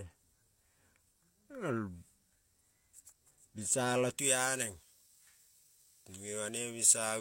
gerel bisa latua neng mune banoi bisa